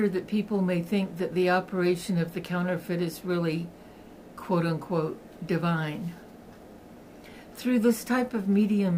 that people may think that the operation of the counterfeit is really, quote unquote, divine. Through this type of